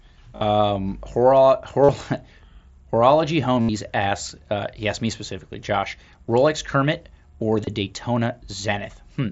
Um, horology homies asks. Uh, he asked me specifically, Josh, Rolex Kermit or the Daytona Zenith. Hmm,